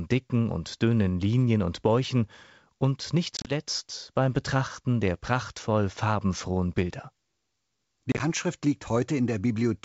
dicken und dünnen Linien und Bäuchen und nicht zuletzt beim Betrachten der prachtvoll farbenfrohen Bilder. Die Handschrift liegt heute in der Bibliothek